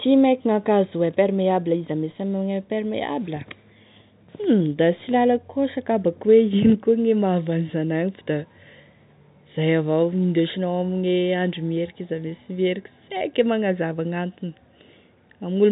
mein koa gn'akanzo imperméable izy ame sy ameimper- imperméable, hum da sy lalako koa saky abako hoe ino koa mahavy an'izany any fa da izay avao e, gn'indesignao amine andro miheriky izy ame sy miheriky, sy aiko e magnanzava gn'antony, amign'olo